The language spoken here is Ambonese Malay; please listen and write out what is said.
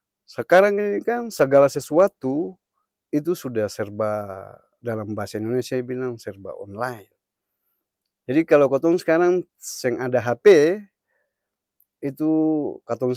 Sekarang ini kan segala sesuatu, itu suda serba dalam bahasa indonesia bilang serba onlain jadi kalo katong s'karang seng ada hape, itu katong